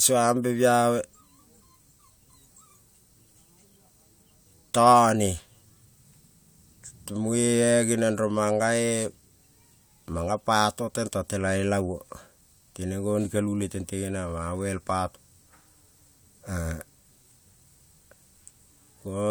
sumbe piave tone, tong muge-e neniong rong manga-e manga poto tento tela elavo tineng gonic el ule tente geniong manga wel pato